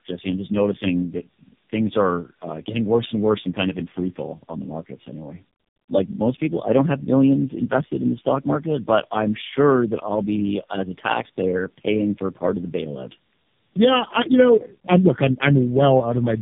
Jesse, I'm just noticing that things are uh, getting worse and worse, and kind of in free fall on the markets anyway like most people, I don't have millions invested in the stock market, but I'm sure that I'll be, as a taxpayer, paying for part of the bailout yeah, I, you know, I'm look, I'm I'm well out of my